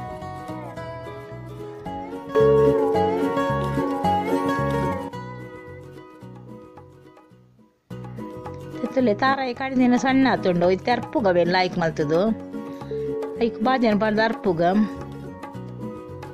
ಮಾತ್ರಲೆ ತಾರಾಯಿ ಕಡಿದಿನ ಸಣ್ಣ ಆತುಂಡು ಇತ್ತೆ ಅರ್ಪುಗ ಬೇಲ್ಲ ಐಕ್ ಮಲ್ತದು ಐಕ್ ಬಾಜನ ಬರ್ದ ಅರ್ಪುಗ